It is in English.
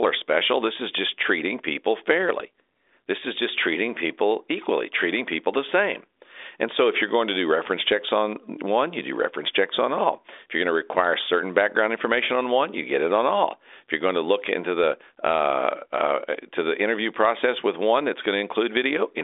or special. This is just treating people fairly. This is just treating people equally, treating people the same. And so, if you're going to do reference checks on one, you do reference checks on all. If you're going to require certain background information on one, you get it on all. If you're going to look into the uh, uh, to the interview process with one that's going to include video,